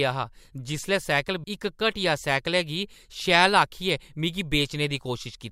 गेआ हा जिसलै साइकल इक घटिया साइकलै गी शैल आखियै मिगी बेचने दी कोशश